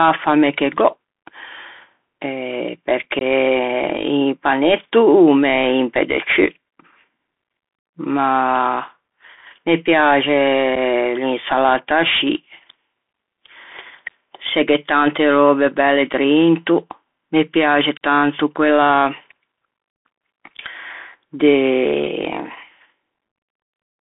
da-a famme che gh'ò eh perché un panetto o me impe de ciù ma me piaxe l'insalatta ascì se gh'é tante röbe belle drento me piaxe tanto quella de